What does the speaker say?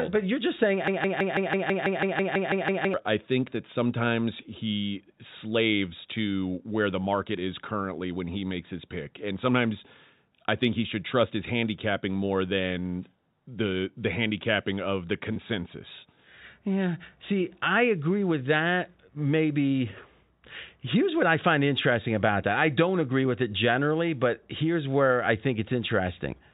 But, but, you're just saying, I think that sometimes he slaves to where the market is currently when he makes his pick, and sometimes I think he should trust his handicapping more than the the handicapping of the consensus. Yeah. See, I agree with that. Maybe. Here's what I find interesting about that. I don't agree with it generally, but here's where I think it's interesting.